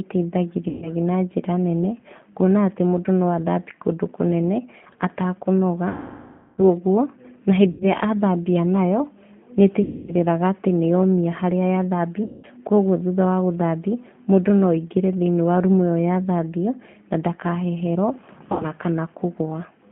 ĩteithagĩrĩria na njĩra nene kuona atĩ mũndũ no athambia kũndũ kũnene atakũnoga. Kwoguo na hĩndĩ ĩrĩa athambia nayo, nĩ ĩtigagĩrĩra atĩ nĩ yomia harĩa yathambi. Koguo thutha wa gũthambi, mũndũ no aingĩre thĩiniĩ wa rumu ĩyo yathambio na ndakaheherwo ona kana kũgũa.